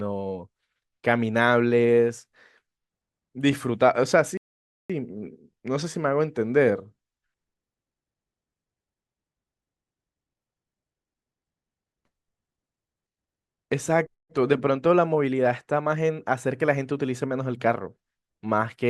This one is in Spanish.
sino caminables, disfrutar, o sea, sí, mm, no sé si me hago entender. Exacto, de pronto la movilidad está más en hacer que la gente utilice menos el carro, más que